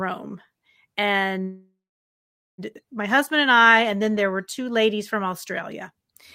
Rome. And my husband and I, and then there were two ladies from Australia.